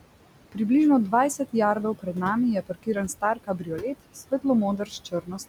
Približno dvajset jardov pred nami je parkiran star kabriolet, svetlomoder s črno